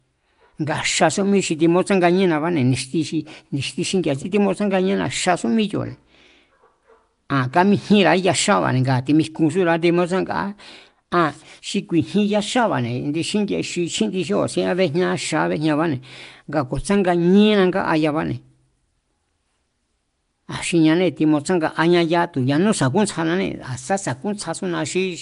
ngaa̱ xasúmí xi timútsánganíénabáne̱, ni̱xti, ni̱xti xingi̱a̱ xí timútsanganíéna, xa sú mí kioo̱ne̱. aa̱n kámijínra̱á ya xába̱ ngaa̱ timijkunsúra̱á timutsángaá aa̱n xi ku̱i̱jin ya xába̱ xi chjíndi, xi chjíndi xí ku̱a̱sín kábejñaá xa ábejñaabáne̱, nga ku̱tsanganíena ngáa yabane̱. Aa̱n xi nane timutsángaañá ya tu̱ ñanú tsangúntsjananée̱, sá sa̱kúntsjasúna